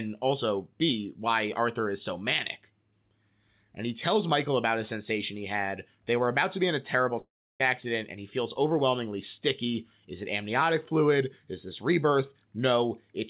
and also B why Arthur is so manic. And he tells Michael about a sensation he had. They were about to be in a terrible accident and he feels overwhelmingly sticky. Is it amniotic fluid? Is this rebirth? No, it's